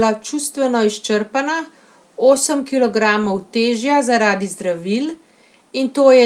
čustveno izčrpana, osem kilogramov težja zaradi zdravil, in to je